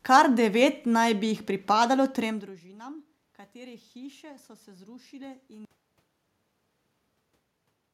Kar devet naj bi jih pripadalo trem družinam, katerih hiše so se zrušile in